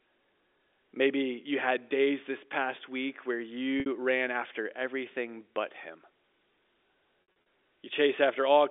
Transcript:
Maybe you had days this past week where you ran after everything but Him. You chase after all